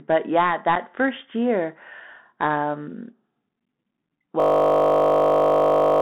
But yeah, that first year, um, well,